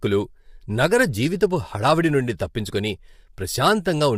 పార్కులు నగర జీవితపు హడావిడి నుండి తప్పించుకుని ప్రశాంతంగా